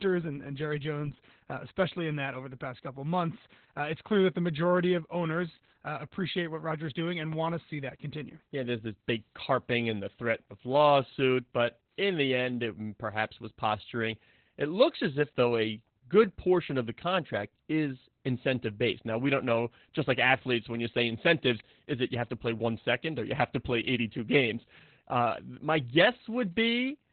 and, and Jerry Jones, uh, especially in that over the past couple months, uh, it's clear that the majority of owners uh, appreciate what Roger's doing and want to see that continue. Yeah, there's this big carping and the threat of lawsuit, but in the end, it perhaps was posturing. It looks as if, though, a good portion of the contract is incentive based. Now, we don't know, just like athletes, when you say incentives, is it you have to play one second or you have to play 82 games? Uh, my guess would be